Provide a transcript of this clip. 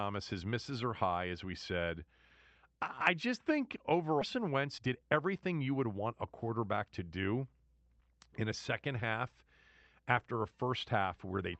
Thomas. His misses are high, as we said. I just think overall, Carson Wentz did everything you would want a quarterback to do in a second half after a first half where they